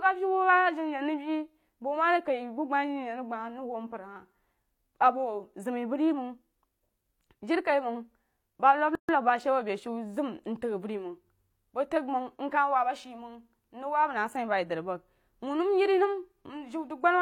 a vew bu ba jan jana rig vei məg ma re kaí nəm bu ghah ng wou mpər hohi a bo zəma bəg ri məng jirikaiməng ba nom nam shii a bo be shy nzam ntag avəri məng bəg tang məng nka wob ashe məng nrig wob na sai bai dri bəg wuu məm yerinəm njiu dub-agbana